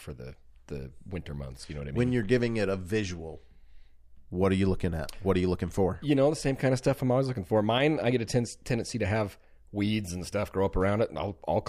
for the the winter months. You know what I mean? When you're giving it a visual, what are you looking at? What are you looking for? You know, the same kind of stuff I'm always looking for. Mine, I get a ten- tendency to have weeds and stuff grow up around it, and I'll I'll